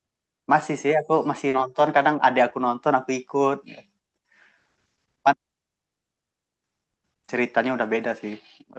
Masih sih, aku masih nonton. Kadang adik aku nonton, aku ikut. Cuman ceritanya udah beda sih